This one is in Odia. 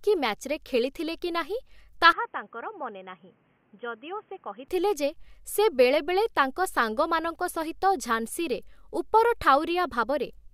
ହକି ମ୍ୟାଚ୍‌ରେ ଖେଳିଥିଲେ କି ନାହିଁ ତାହା ତାଙ୍କର ମନେ ନାହିଁ, ଯଦିଓ ସେ କହିଥିଲେ ଯେ, ସେ ବେଳେବେଳେ ତାଙ୍କ ସାଙ୍ଗମାନଙ୍କ ସହିତ ଝାନ୍ସିରେ ଉପରଠାଉରିଆ ଭାବରେ